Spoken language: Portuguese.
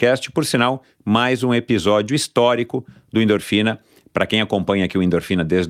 Podcast, por sinal, mais um episódio histórico do Endorfina. Para quem acompanha aqui o Endorfina desde